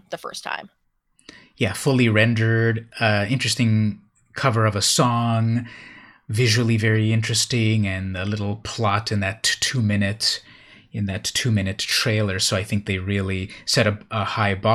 the first time. Yeah, fully rendered, uh, interesting cover of a song, visually very interesting, and a little plot in that two minute in that two minute trailer. So I think they really set a, a high bar,